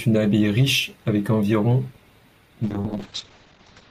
une abbaye riche avec environ de rente.